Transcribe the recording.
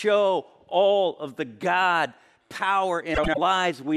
show all of the God power in our lives. We